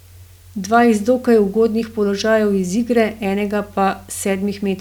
Dva iz dokaj ugodnih položajev iz igre, enega pa s sedmih